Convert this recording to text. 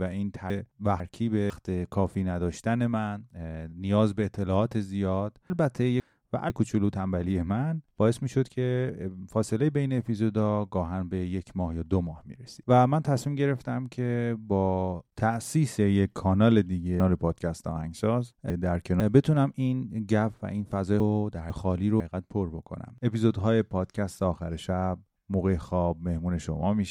این ترکیب وقت کافی نداشتن من نیاز به اطلاعات زیاد البته یه کوچولو تنبلی من باعث می شد که فاصله بین اپیزودا گاهن به یک ماه یا دو ماه می رسید و من تصمیم گرفتم که با تأسیس یک کانال دیگه در کنار پادکست آهنگساز بتونم این گپ و این فضای خالی رو در حقیقت پر بکنم اپیزودهای پادکست آخر شب موقع خواب مهمون شما